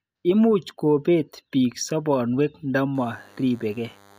Imuch kopet piik soponwek ndama ripkei.